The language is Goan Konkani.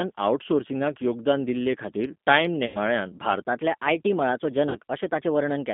आवटसोर्सिंगाक योगदान दिल्लेखाातीर टायम नेमाळ्यान 'भारतांतल्या आयटी मळाचो जनक' अशें ताचें वर्णन केलां.